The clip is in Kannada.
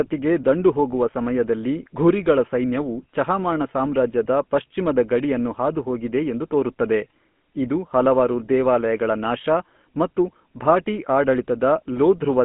ದಂಡು ಹೋಗುವ ಸಮಯದಲ್ಲಿ, ಘುರಿಗಳ ಸೈನ್ಯವು ಚಹಮಾಣ ಸಾಮ್ರಾಜ್ಯದ ಪಶ್ಚಿಮದ ಗಡಿಯನ್ನು ಹಾದುಹೋಗಿದೆ ಎಂದು ತೋರುತ್ತದೆ, ಇದು ಹಲವಾರು ದೇವಾಲಯಗಳ ನಾಶ ಮತ್ತು ಭಾಟಿ ಆಡಳಿತದ ಲೋಧ್ರುವದ